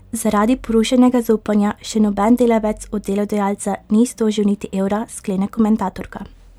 Zaradi porušenega zaupanja še noben delavec od delodajalca ni iztožil niti evra, sklene komentatorka.